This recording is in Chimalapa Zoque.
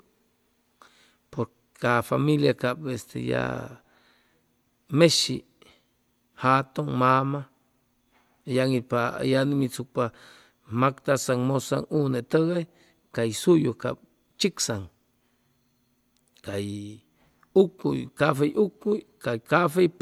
ca familia cap este ya meshi jatʉŋ, mama hʉy aŋitpa, hʉy aŋitsucpa mactazaŋ, mʉsaŋ unetʉgay cay suyu cap chiczaŋ cay uqcuy cafey uqcuy cay cafey